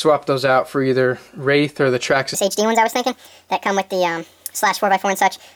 swap those out for either Wraith or the Traxxas HD ones I was thinking that come with the um, slash 4x4 and such